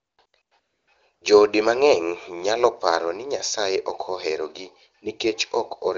Joodi mang’eny nyalo paro ni Nyasaye ok oherogi nikech ok